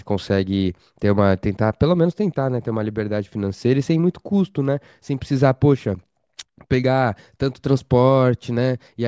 consegue ter uma, tentar, pelo menos tentar, né, ter uma liberdade financeira e sem muito custo, né, sem precisar, poxa, pegar tanto transporte, né, e